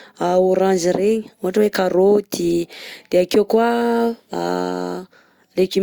orange regny ohatra hoe karaoty, de akeo koà